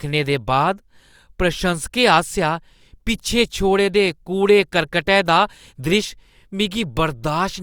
दिक्खने दे बाद प्रशंसकें आसेआ पिच्छें छोड़े दे कूड़े-करकटै दा द्रिश्श मिगी बर्दाश्त